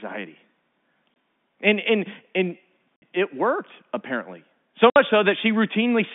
anxiety. And, and, and it worked, apparently. So much so that she routinely